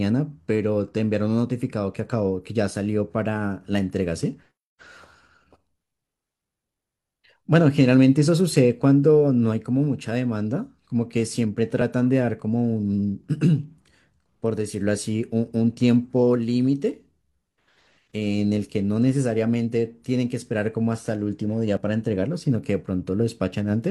mañana, pero te enviaron un notificado que acabó, que ya salió para la entrega, ¿sí? Bueno, generalmente eso sucede cuando no hay como mucha demanda, como que siempre tratan de dar como un, por decirlo así, un, un tiempo límite en el que no necesariamente tienen que esperar como hasta el último día para entregarlo, sino que de pronto lo despachan antes.